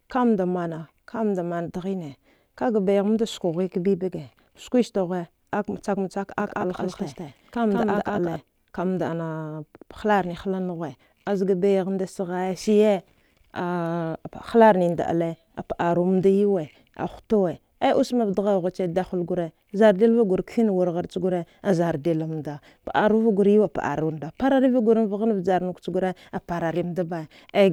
kamda mana kamda mandghine kaga baighamda skwaghwik baibaga skwista ghuwe chakma chak ak. ala hasta kamda ak ala kamda ana hlarni hlanghuwe azga baighamda sghaisiye a hlarnimda ala pəarumda yawa hutuwe ai usma dghaughuche dahuil gura zardilva gur sfin wurghar chgura azardillamda pəaruvagur yawa pəarunda parariva gur vghan vjarnut chgura apararimda baya aya